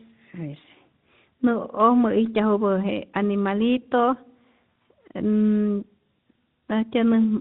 nä'ojmä ijtyajupä je animalito äjtyä näm